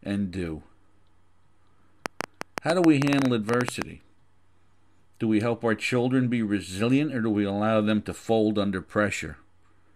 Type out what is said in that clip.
and do. How do we handle adversity? Do we help our children be resilient or do we allow them to fold under pressure?